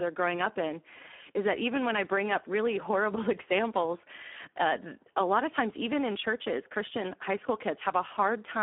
they're growing up in is that even when i bring up really horrible examples uh, a lot of times even in churches christian high school kids have a hard